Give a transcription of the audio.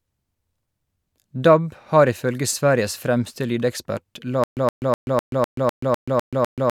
DAB har ifølge Sveriges fremste lydekspert Lars